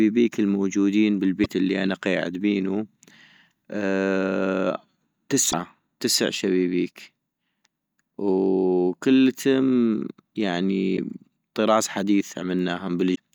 الشبيبيك الموجودين بالبيت الي انا قيعد بينو ، ااا تسعة تسع شبيبيك وكلتم يعني طراز حديث عملناهم بالجديد